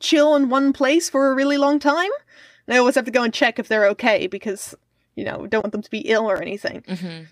chill in one place for a really long time. And I always have to go and check if they're okay because you know don't want them to be ill or anything. Mm-hmm.